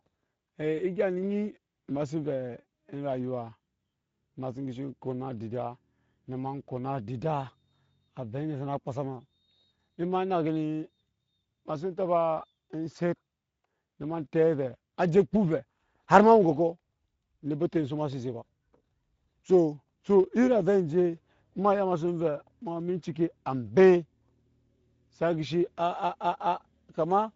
egya ne nyi ema sen vɛɛ en rayuwa ema disi konase adida na ema kona adida avɛ anje sa na kpa sa ma ema in na gani ema sen ta ba a en set na ema tɛɛ vɛɛ ajekpaa ovɛ har emawe engɔkɔ na be te ensok ma se zɛk ba so so iri avɛ anjee ema iya ema sen vɛɛ ema we me cikin ambe sa gishi kama